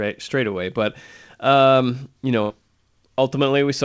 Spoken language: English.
straight straightaway. But um, you know, ultimately we saw